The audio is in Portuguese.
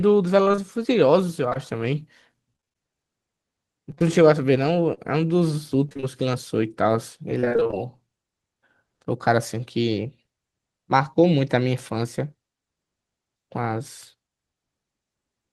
do, dos Velozes e Furiosos, eu acho também. Tu não chegou a saber, não? É um dos últimos que lançou e tal. Ele era o, o cara assim que marcou muito a minha infância. Mas.